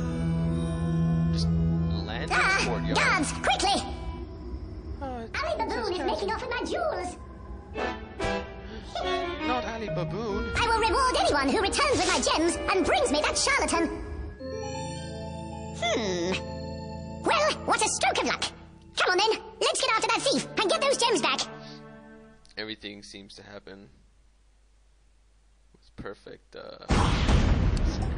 Baboon. I will reward anyone who returns with my gems and brings me that charlatan. Hmm. Well, what a stroke of luck. Come on then, let's get after that thief and get those gems back. Everything seems to happen with perfect uh,